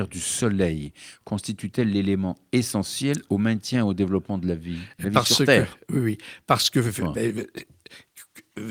du soleil constitue-t-elle l'élément essentiel au maintien et au développement de la vie, Parce sur Terre oui, parce que euh,